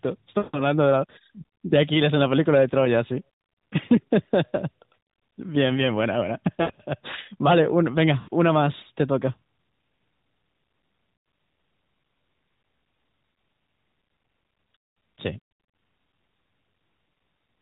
Estamos hablando de la, De Aquiles en la película de Troya, sí. Bien, bien, buena, buena. Vale, un- venga, una más te toca. Sí.